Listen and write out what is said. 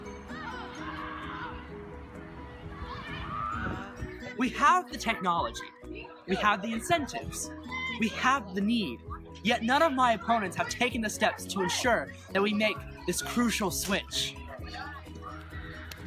We have the technology, we have the incentives, we have the need, yet none of my opponents have taken the steps to ensure that we make this crucial switch.